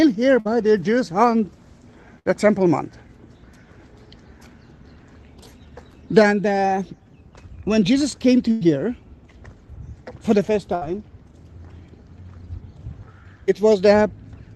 here by the Jews hand the Temple Mount. Then the, when Jesus came to here for the first time, it was the